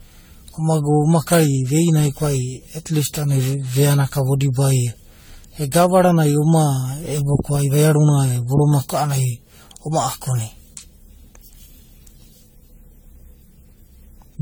Ova gana ova kasi veinai ko a’anana ai vea na ka vo dibaia, e, gavera nai ova ebo vaiaru e boroma ka ovo akunia.